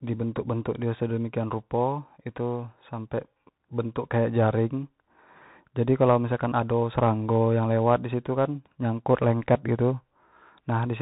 di bikin nyo sedemikian rupo, itu sampek bentuk kayak jaring jadi kalua misalnyo ado seranggo yang lewat disitu kan, nyangkut lengket gitu, nah disitu